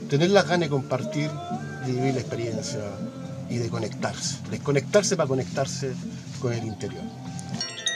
tener las ganas de compartir, de vivir la experiencia y de conectarse. Desconectarse para conectarse con el interior.